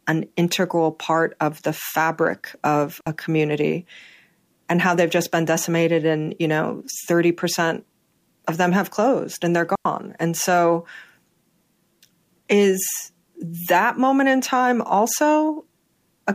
an integral part of the fabric of a community and how they've just been decimated and you know 30% of them have closed and they're gone and so is that moment in time also a